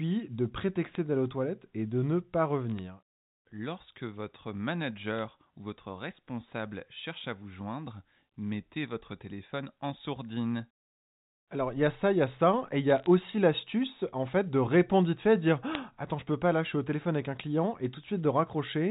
puis, de prétexter d'aller aux toilettes et de ne pas revenir. Lorsque votre manager ou votre responsable cherche à vous joindre, mettez votre téléphone en sourdine. Alors, il y a ça, il y a ça, et il y a aussi l'astuce, en fait, de répondre vite fait, et dire ah, Attends, je peux pas, là, je suis au téléphone avec un client, et tout de suite de raccrocher,